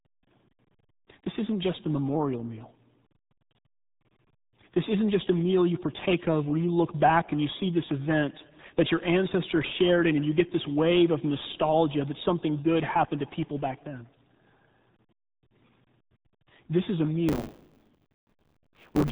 This isn't just a memorial meal. This isn't just a meal you partake of where you look back and you see this event that your ancestors shared in and you get this wave of nostalgia that something good happened to people back then. This is a meal where